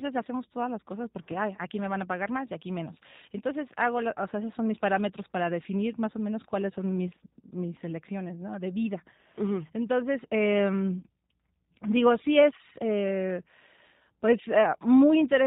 veces hacemos todas las cosas porque ay, aquí me van a pagar más y aquí menos. Entonces hago, o sea, esos son mis parámetros para definir más o menos cuáles son mis, mis elecciones, ¿no? De vida. Entonces, em, digo, sí es... Eh, pues eh, muy